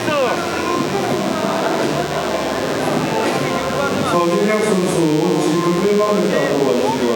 서진혁 선수 지금 1번을 따고 와주시기